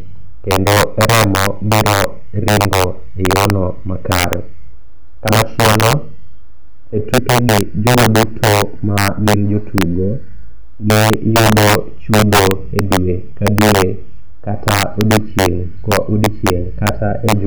kendo remo biro ringo e yorno makare. Kamachielo,e tukegi, jogo duto ma gin jotugo, giyudo chudo e dwe ka dwe kata odiochieng' ka odiochieng' kata e